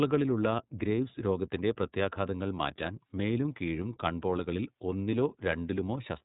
കൺപോളകളിലുള്ള Graves രോഗത്തിന്റെ പ്രത്യാഘാതങ്ങൾ മാറ്റാൻ മേലും കീഴും കൺപോളകളിൽ ഒന്നിലോ രണ്ടിലുമോ